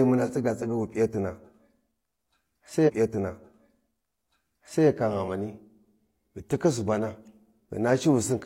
mun Isiga tsagi wi P’iyatina Sai ghi kan ghamani, ghi tikhi subana ghina civusin khin